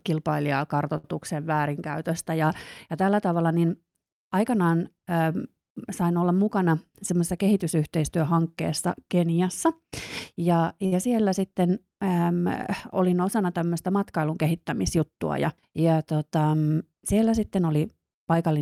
kilpailijakartotuksen väärinkäytöstä ja, ja tällä tavalla, niin aikanaan äh, sain olla mukana semmoisessa kehitysyhteistyöhankkeessa Keniassa. Ja, ja siellä sitten äm, olin osana tämmöistä matkailun kehittämisjuttua. Ja, ja tota, siellä sitten oli paikallinen